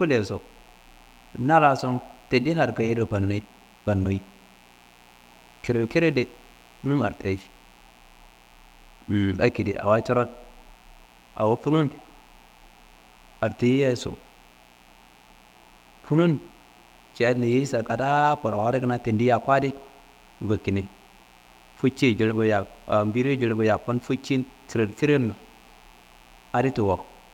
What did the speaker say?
fulyeso, na laso tendiye harakayeido faniyi, faniyi krikri kunum hartayi. Um akedi awa coron awo kunum hartayeyia so, kunun ciya leyeyi sa kadaa koro adi kuna tendi yakku adi gulkine, ficiyi jilingu «hesitation » mbiriyi jilingu jakkun, fici n frilfri n adi tiwo.